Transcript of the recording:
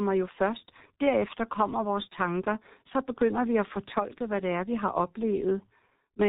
jo først, derefter kommer vores tanker, så begynder vi at fortolke, hvad det er, vi har oplevet. Men